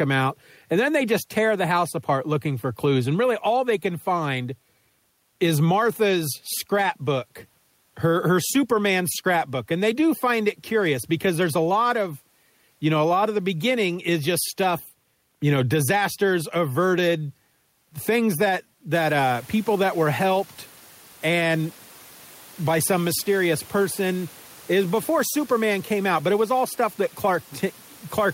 them out. And then they just tear the house apart looking for clues. And really all they can find is Martha's scrapbook, her her Superman scrapbook. And they do find it curious because there's a lot of you know, a lot of the beginning is just stuff you know, disasters averted, things that that uh, people that were helped and by some mysterious person is before Superman came out, but it was all stuff that Clark t- Clark